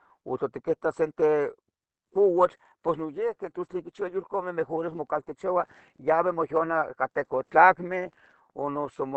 o tla tiquitah senteh couatl noyihqui, tos tlen quichiua yulcameh mejor mocaltechoua yabi moxona ca tec otlacmeh o noso